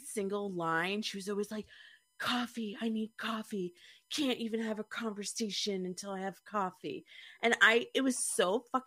single line, she was always like, Coffee, I need coffee. Can't even have a conversation until I have coffee. And I, it was so fucking